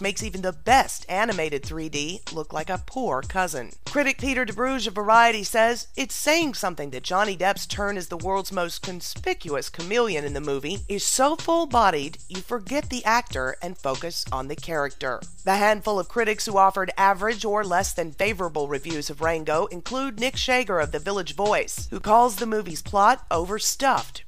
makes even the best animated 3D look like a poor cousin. Critic Peter DeBruge of Variety says it's saying something that Johnny Depp's turn as the world's most conspicuous chameleon in the movie is so full bodied you forget the actor and focus on the character. The handful of critics who offered average or less than favorable reviews of Rango include Nick Schager of The Village Voice, who calls the movie's plot overstuffed,